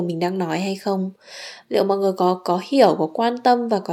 mình đang nói hay không liệu mọi người có có hiểu có quan tâm và có